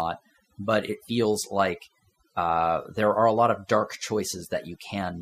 not, but it feels like uh, there are a lot of dark choices that you can